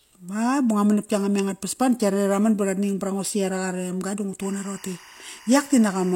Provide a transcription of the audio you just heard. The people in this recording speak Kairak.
Ba nitk ngua nap yanga me angat pas ba natk yarare ra man ba ratning barango si yarak aremga di ngutuqun nara roqote i, yak tinak